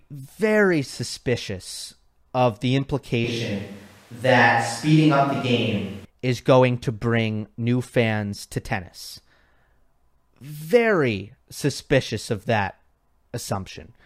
very suspicious of the implication that speeding up the game is going to bring new fans to tennis. Very suspicious of that assumption.